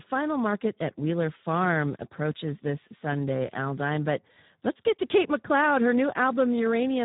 final market at Wheeler Farm approaches this Sunday, Aldine. But let's get to Kate MacLeod. Her new album, Uranium